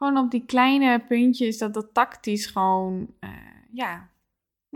Gewoon op die kleine puntjes, dat dat tactisch gewoon, eh, ja,